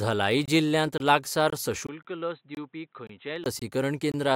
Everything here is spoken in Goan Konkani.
धलाई जिल्ल्यांत लागसार सशुल्क लस दिवपी खंयचेंय लसीकरण केंद्र